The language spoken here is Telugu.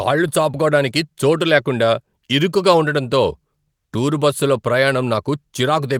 కాళ్లు చాపుకోడానికి చోటు లేకుండా, ఇరుకుగా ఉండటంతో, టూర్ బస్సులో ప్రయాణం నాకు చిరాకు